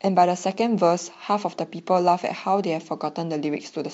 and by the second verse half the people laughed at how they have forgotten the lyrics to the